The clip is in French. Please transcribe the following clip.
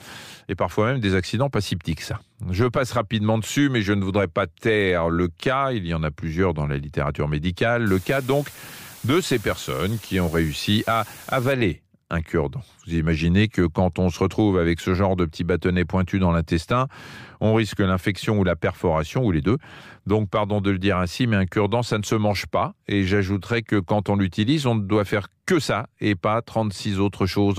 et parfois même des accidents pas si petits que ça. Je passe rapidement dessus, mais je ne voudrais pas taire le cas, il y en a plusieurs dans la littérature médicale, le cas donc de ces personnes qui ont réussi à avaler un cure-dent. Vous imaginez que quand on se retrouve avec ce genre de petit bâtonnet pointu dans l'intestin, on risque l'infection ou la perforation, ou les deux. Donc, pardon de le dire ainsi, mais un cure-dent, ça ne se mange pas. Et j'ajouterais que quand on l'utilise, on ne doit faire que ça et pas 36 autres choses